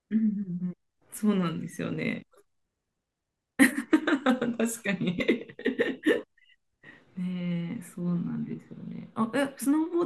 うんうんうん。そうなんですよね。確かにねえ、そうなんですよね。あ、え、スノーボー